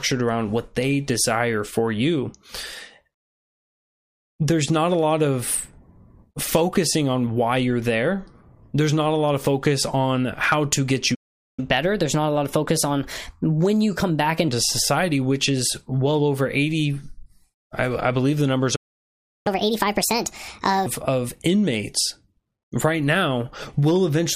around what they desire for you. There's not a lot of focusing on why you're there there's not a lot of focus on how to get you better. There's not a lot of focus on when you come back into society, which is well over 80 I, I believe the number is over 85% of of inmates right now will eventually